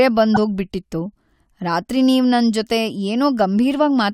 ಬಂದೋಗ್ ಬಿಟ್ಟಿತ್ತು. ರಾತ್ರಿ ನೀವ್ ನನ್ ಜೊತೆ ಏನೋ ಗಂಭೀರ್ವಾಗ್